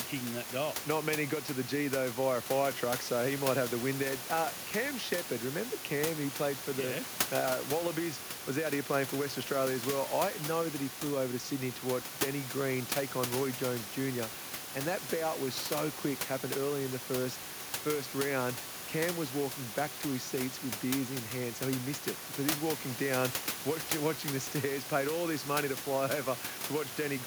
kicking that goal. Not many got to the G though via fire truck, so he might have the win there. Uh, Cam Shepherd, remember Cam? He played for the yeah. uh, Wallabies. Was out here playing for West Australia as well. I know that he flew over to Sydney to watch Danny Green take on Roy Jones Jr. And that bout was so quick, happened early in the first, first round, Cam was walking back to his seats with beers in hand, so he missed it because he's walking down, watch, watching the stairs, paid all this money to fly over to watch Danny